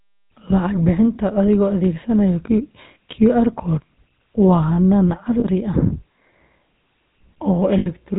Lacag bixinta adigoo adeegsanaya QR code waa hannaan casri ah oo elektaroonig